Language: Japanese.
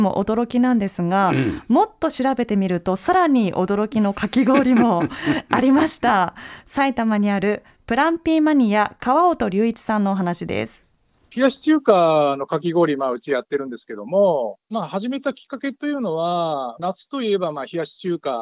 も驚きなんですが、うん、もっと調べてみるとさらに驚きのかき氷も ありました。埼玉にあるプランピーマニア川本隆一さんのお話です。冷やし中華のかき氷、まあ、うちやってるんですけども、まあ、始めたきっかけというのは、夏といえば、まあ、冷やし中華